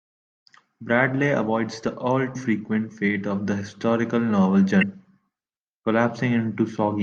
Bradley avoids the all-too-frequent fate of the historical-novel genre: collapsing into a soggy